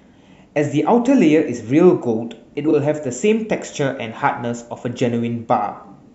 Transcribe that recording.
as the outer layer is real gold it will have the same texture and hardness of a genuine bar